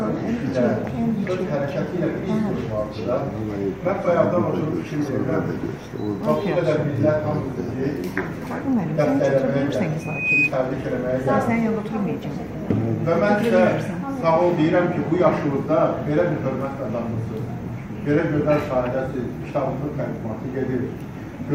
ən kiçik hərəkəti ilə bir vardı da. Mən bayaqdan oturub düşünürəm. Bax bu qədər millət hamı bizi. Bu mənim üçün çox bilmirsən ki, Zakir. Təbrik eləməyə gəldim. Sən yanında oturmayacağım. Və mən də sağ ol deyirəm ki, bu yaşınızda belə bir hörmətlə adamısınız. Belə gözəl şahidəsiz, kitabınızın təqdimatı gedir.